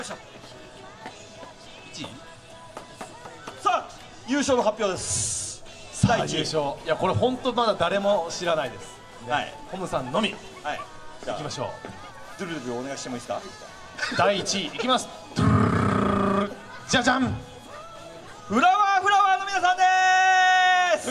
いしょ1位さあ優勝の発表ですさあ優勝いやこれ本当まだ誰も知らないです、はいコムさんのみはい行きましょうドゥルドゥルお願いしてもいいですか第1位いきますじゃじゃんフラワーフラワーの皆さんで